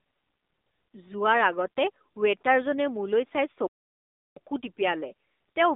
যোৱাৰ আগতে ৱেটাৰজনে মোলৈ চাই চকু টিপিয়ালে। তেওঁ